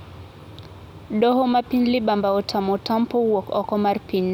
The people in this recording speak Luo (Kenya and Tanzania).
Doho mapiny libamba otamo Otampo wuok oko mar pinyno.